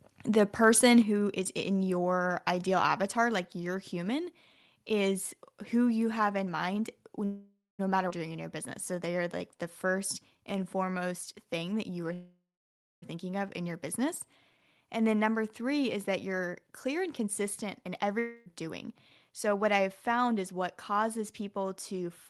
the person who is in your ideal avatar, like your human, is who you have in mind no matter doing in your business. So they are like the first and foremost thing that you are thinking of in your business. And then number three is that you're clear and consistent in everything doing. So, what I've found is what causes people to